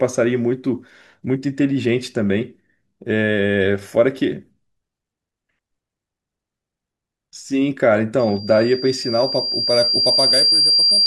passarinho muito, muito inteligente também. É, fora que, sim, cara. Então, daria para ensinar o, pa- o para- o papagaio, por exemplo, a cantar